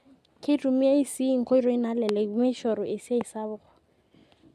Keitumiya sii nkoitoi naalelek meishoru esiaai sapuk.